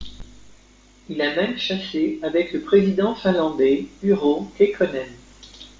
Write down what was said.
Il a même chassé avec le président finlandais Urho Kekkonen.